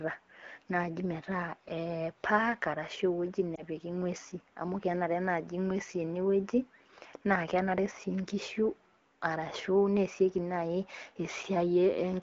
naaji metaa eee(park) Ashu eweji napiki ngwesi, amu kenare ngwesi nenare nkishu Ashu nesieki naaji